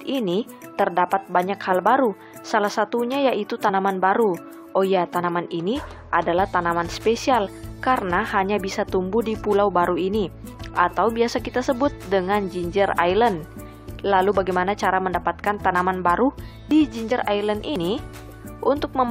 ini, terdapat banyak hal baru. Salah satunya yaitu tanaman baru. Oh ya, tanaman ini adalah tanaman spesial karena hanya bisa tumbuh di pulau baru ini atau biasa kita sebut dengan Ginger Island. Lalu bagaimana cara mendapatkan tanaman baru di Ginger Island ini? Untuk